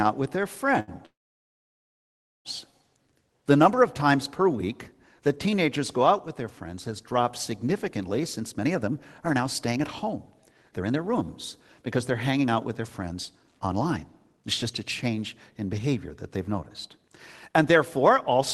out with their friends. The number of times per week that teenagers go out with their friends has dropped significantly since many of them are now staying at home. They're in their rooms because they're hanging out with their friends online. It's just a change in behavior that they've noticed. And therefore, also,